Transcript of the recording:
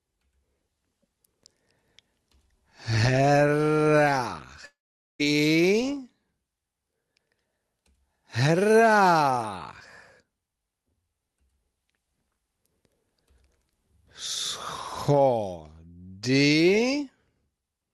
Hrachy hra. schody,